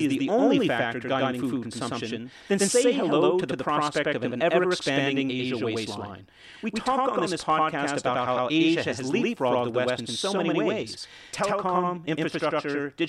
is the only factor guiding food consumption, then say hello to the prospect of an ever expanding Asia waistline. We talk on this podcast about how Asia has leapfrogged the West in so many ways telecom, infrastructure,